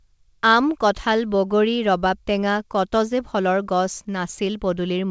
আম কঠাল বগৰী ৰবাব টেঙা কত যে ফলৰ গছ নাছিল পদূলীৰ